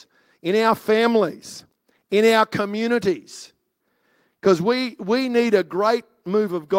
in our families, in our communities. Because we, we need a great move of